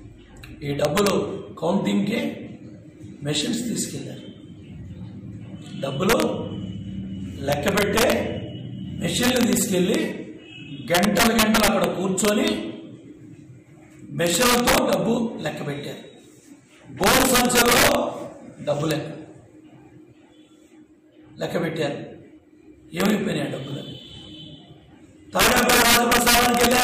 ఈ డబ్బులు కౌంటింగ్కి మెషిన్స్ తీసుకెళ్ళారు డబ్బులు లెక్క పెట్టే మెషిన్లు తీసుకెళ్ళి గంటలు గంటలు అక్కడ కూర్చొని మెషిన్లతో డబ్బు లెక్క పెట్టారు బోర్ సంచుల్లో డబ్బు లెక్క లెక్క పెట్టారు ఏమైపోయినాయి డబ్బులు తాడేపల్లి రాజప్రసాదానికి వెళ్ళాయా